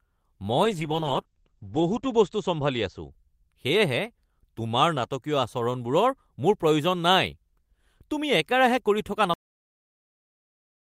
মই জীৱনত বহুতো বস্তু চম্ভালি আছোঁ সেয়েহে তোমাৰ নাটকীয় আচৰণবোৰৰ মোৰ প্ৰয়োজন নাই। তুমি একেৰাহে কৰি থকা